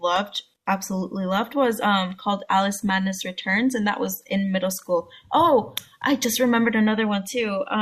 loved, absolutely loved, was um called Alice Madness Returns, and that was in middle school. Oh, I just remembered another one too.